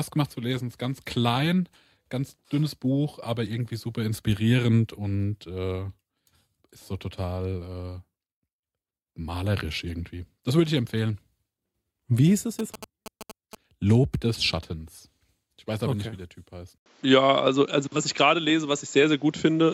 gemacht zu lesen. Es Ist ganz klein, ganz dünnes Buch, aber irgendwie super inspirierend und äh, ist so total äh, malerisch irgendwie. Das würde ich empfehlen. Wie hieß das jetzt? Lob des Schattens. Ich weiß aber okay. nicht, wie der Typ heißt. Ja, also, also was ich gerade lese, was ich sehr, sehr gut finde,